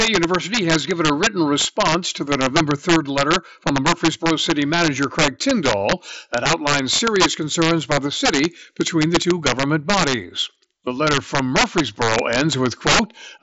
University has given a written response to the November 3rd letter from the Murfreesboro City Manager Craig Tindall that outlines serious concerns by the city between the two government bodies. The letter from Murfreesboro ends with, quote,